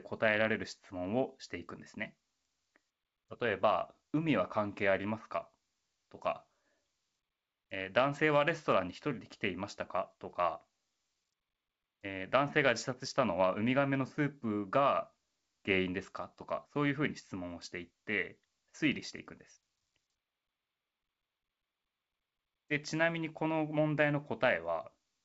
答えられる質問をしていくんですね。例えば「海は関係ありますか?」とか、えー男性はレストランに一人で来ていましたか?」とか、えー男性が自殺したのはウミガメのスープが原因ですか?」とかそういうふうに質問をしていって推理していくんです。でちなみにこの問題の答えは